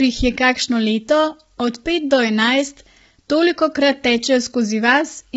jih je kakšno leto, od pet do enajst, tolikokrat tečejo skozi vas